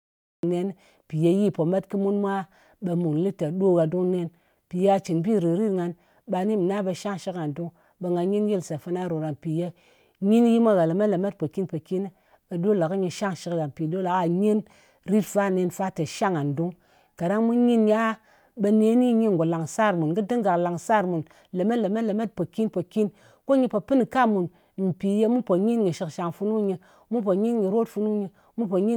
nen. Mpì ye yi po met kɨ mun mwa, ɓe mù lí te, ɗo gha dung nen mpì ya cɨn bi rìt-rit ngan ɓa ni mɨ na ɓe shang shɨk ngan dung. Ɓe nga nyin yɨlse fana ɗo ɗa. Mpì nyin yi mwa gha lemet-lemet mpòkin-mpokinɨ, ɓe ɗole ko nyɨ shangshɨk ngha. Mpì dole ka nyin rit fa nen fa te shang ngan dung. Kaɗang mu nyin nyɨ a ɓe neni, nyɨ ngò langsar mùn ko kɨ dinga lang sar mun lemet-lemet-lemet, mpòkin-mpòkin, ko nyɨ pɨn kɨ kam mùn mpì ye mun pò nyɨn kɨ shɨkshang funu nyɨ. Mu nyin kɨ rot funu nyɨ. Mu pò nyin